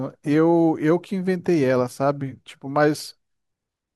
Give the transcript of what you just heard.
eu eu que inventei ela, sabe? Tipo, mas